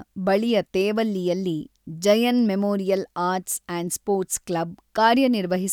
ಬಳಿಯ ತೇವಲ್ಲಿಯಲ್ಲಿ Jayan memorial arts & sports club ಕಾರ್ಯನಿರ್ವಹಿಸುತ್ತಿದೆ.